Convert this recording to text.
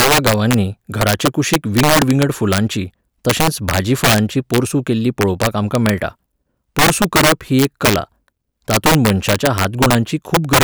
गांवागांवांनी घराचे कुशीक विंगडविंगड फुलांचीं, तशेंच भाजी फळांचीं पोरसूं केल्लीं पळोवपाक आमकां मेळटा. पोरसूं करप ही एक कला. तातूंत मनशाच्या हातगुणांची खूब गरज